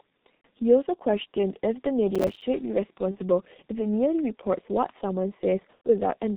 he also questioned if the media should be responsible if IT merely reports what someone says without